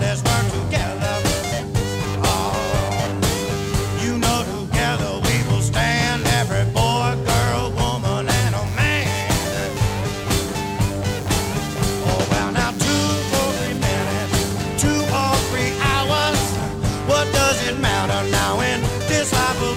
and mountain now in this life of